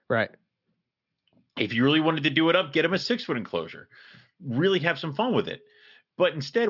Right. If you really wanted to do it up, get them a six foot enclosure. Really have some fun with it. But instead,